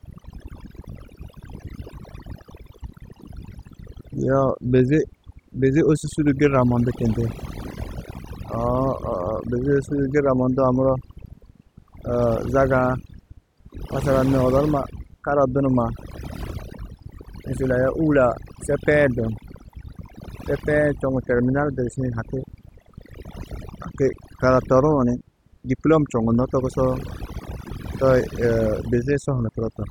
Yoo bizi, bizi ôsusu du girra mudu čindi, uũ bizi ôsusu du girra mundu-ã muro zaga-ã masalan nû odo numa kara dunumma, misil aya ôulaa sp1 dunum, sp1 čoŋu terminal ŋgirišĩ haki, haki karatoruũ ni dîpulom čoŋunnó togusoo, to bizi-ĩ so hunu turo to.